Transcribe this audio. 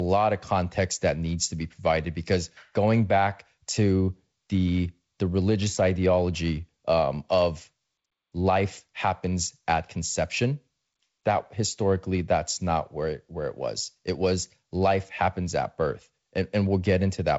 lot of context that needs to be provided because going back to the the religious ideology um, of life happens at conception, that historically that's not where it, where it was. It was life happens at birth, and and we'll get into that